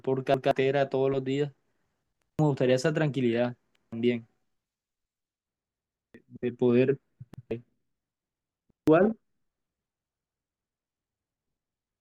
por carretera todos los días. Pero me gustaría esa tranquilidad también de, de poder estar ahí. Igual.